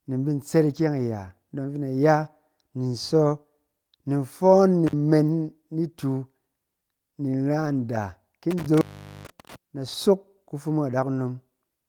na bin tsɛt ikyɛng iya, idɔng fin in da ya, ni in sɔ, ni in fɔn ni men- nitu, ni in ra nda. Ki na sok kufumung adakunom